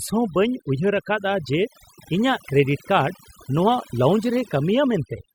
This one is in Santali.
ᱦᱚᱸ ᱵᱟᱹᱧ ᱩᱭᱦᱟᱹᱨ ᱟᱠᱟᱫᱼᱟ ᱡᱮ ᱤᱧᱟᱹᱜ ᱠᱨᱮᱰᱤᱴ ᱠᱟᱨᱰ ᱱᱚᱶᱟ ᱞᱟᱣᱩᱱᱡ ᱨᱮᱭ ᱠᱟᱹᱢᱤᱭᱟ ᱢᱮᱱᱛᱮ